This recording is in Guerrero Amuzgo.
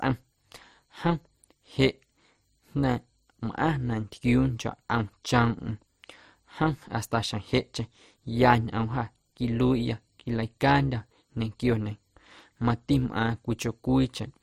jom jeꞌ na mꞌaⁿ na ntquiuuncho ꞌom choomꞌm jom hasta xjeⁿ jeꞌcheⁿ ya ñꞌoom jâ quiluiiꞌyâ quilacaandyô̱ ñequioñe, mati mꞌaaⁿ cwiicheⁿ cwiicheⁿ